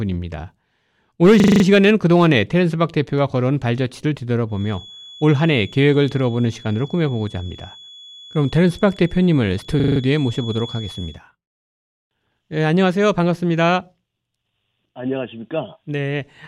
분입니다. 오늘 시간에는 그동안에 테렌스 박 대표가 걸어온 발자취를 뒤돌아보며 올 한해 계획을 들어보는 시간으로 꾸며보고자 합니다. 그럼 테렌스 박 대표님을 스튜디오에 모셔보도록 하겠습니다. 네, 안녕하세요. 반갑습니다. 안녕하십니까? 네.